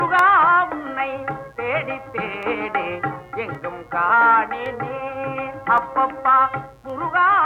முருகா உன்னை தேடி தேடி எங்கும் காணினே அப்பப்பா முருகா